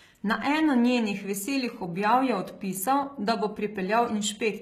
Na eno njenih veselih objav je odpisal, da bo pripeljal inšpekcijo: